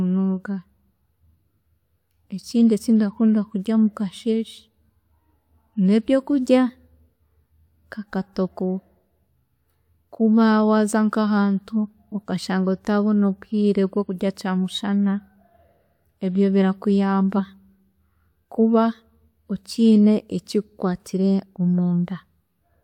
munonga. Ekindi ekindakunda kurya mukasheeshe nebyokurya nka katogo kuba waaza nkahantu okashanga otatabona obwiire bwokurya kyamushana ebyo birakuyamba kuba okiine ekikukwaasire omunda.